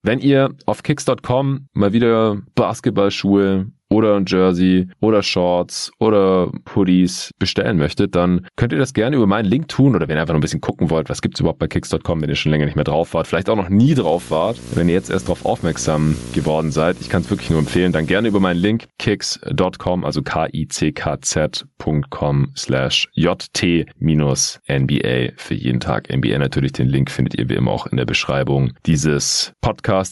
Wenn ihr auf kicks.com mal wieder Basketballschuhe oder ein Jersey oder Shorts oder Hoodies bestellen möchtet, dann könnt ihr das gerne über meinen Link tun oder wenn ihr einfach noch ein bisschen gucken wollt, was gibt es überhaupt bei Kicks.com, wenn ihr schon länger nicht mehr drauf wart, vielleicht auch noch nie drauf wart, wenn ihr jetzt erst darauf aufmerksam geworden seid, ich kann es wirklich nur empfehlen, dann gerne über meinen Link kicks.com, also K-I-C-K-Z patreon.com slash jt-nba für jeden Tag NBA. Natürlich den Link findet ihr wie immer auch in der Beschreibung dieses Podcasts.